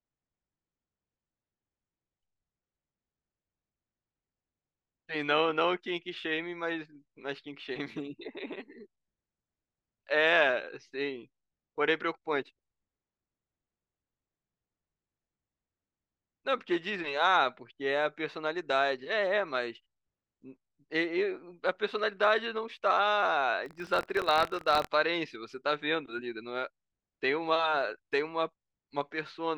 Sim, não, não kink shame, mas, mas kink shame. É, sim. Porém preocupante. Não, porque dizem, ah, porque é a personalidade. É, é, mas e- e- a personalidade não está desatrelada da aparência. Você tá vendo ali, né? não é? Tem uma, tem uma, uma persona.